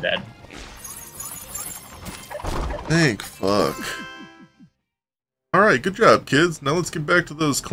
Dead. Thank fuck. Alright, good job, kids. Now let's get back to those